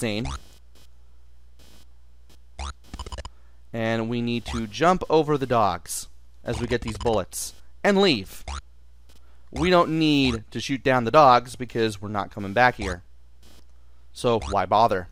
seen. And we need to jump over the dogs as we get these bullets and leave. We don't need to shoot down the dogs because we're not coming back here. So why bother?